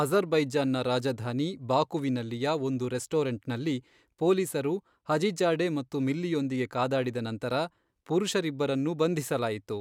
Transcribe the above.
Azar ಬೈಜಾನ್ನ ರಾಜಧಾನಿ ಬಾಕುವಿನಲ್ಲಿಯ ಒಂದು ರೆಸ್ಟೋರೆಂಟ್ನಲ್ಲಿ ಪೊಲೀಸರು ಹಜಿಝಾಡೆ ಮತ್ತು ಮಿಲ್ಲಿಯೊಂದಿಗೆ ಕಾದಾಡಿದ ನಂತರ, ಪುರುಷರಿಬ್ಬರನ್ನೂ ಬಂಧಿಸಲಾಯಿತು.